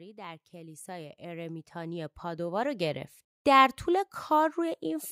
در کلیسای ارمیتانی پادووا رو گرفت. در طول کار روی این